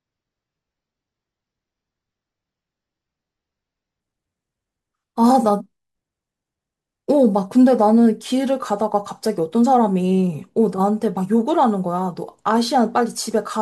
아, 나 어, 막, 근데 나는 길을 가다가 갑자기 어떤 사람이, 어, 나한테 막 욕을 하는 거야. 너 아시안 빨리 집에 가.